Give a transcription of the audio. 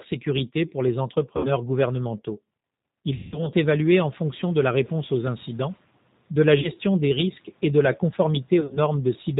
cybersécurité pour les entrepreneurs gouvernementaux. Ils évalués en fonction de la réponse aux incidents, de la gestion des risques et de la conformité aux normes de